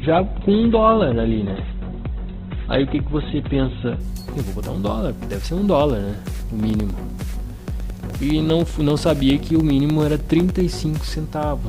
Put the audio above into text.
já com um dólar ali, né? Aí o que, que você pensa? Eu vou botar um dólar, deve ser um dólar, né? O mínimo. E não, não sabia que o mínimo era 35 centavos.